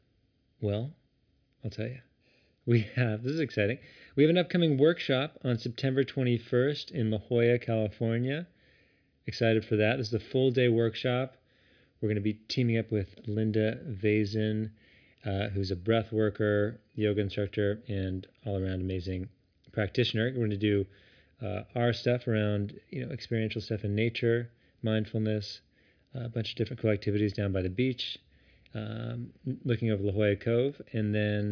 Well, I'll tell you. We have, this is exciting, we have an upcoming workshop on September 21st in La Jolla, California. Excited for that. This is a full day workshop. We're going to be teaming up with Linda Vazen, uh, who's a breath worker, yoga instructor, and all around amazing practitioner. We're going to do uh, our stuff around you know experiential stuff in nature, mindfulness, uh, a bunch of different co activities down by the beach, um, looking over La Jolla Cove, and then